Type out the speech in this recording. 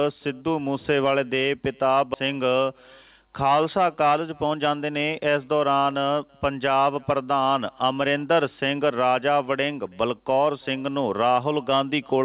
ਸਿੱਧੂ ਮੂਸੇਵਾਲੇ ਦੇ ਪਿਤਾ ਸਿੰਘ ਖਾਲਸਾ ਕਾਲਜ ਪਹੁੰਚ ਜਾਂਦੇ ਨੇ ਇਸ ਦੌਰਾਨ ਪੰਜਾਬ ਪ੍ਰਧਾਨ ਅਮਰਿੰਦਰ ਸਿੰਘ ਰਾਜਾ ਵੜਿੰਗ ਬਲਕੌਰ ਸਿੰਘ ਨੂੰ ਰਾਹੁਲ ਗਾਂਧੀ ਕੋਲ